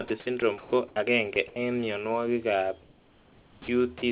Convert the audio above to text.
Timothy Syndrome ko ag�ng� eng' mionwog''k ab QT